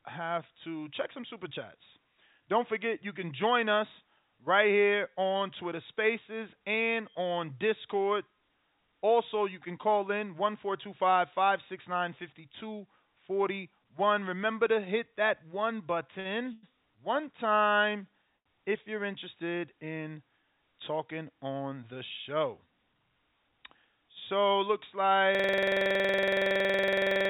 have to check some super chats. Don't forget, you can join us right here on Twitter Spaces and on Discord. Also, you can call in 1425 569 5241. Remember to hit that one button one time if you're interested in talking on the show. So, looks like